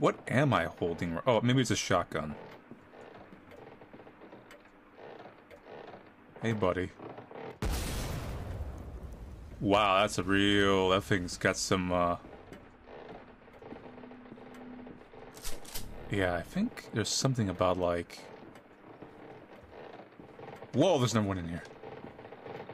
What am I holding? Oh, maybe it's a shotgun. Hey, buddy. Wow, that's a real... That thing's got some, uh... Yeah, I think there's something about, like... Whoa, there's no one in here.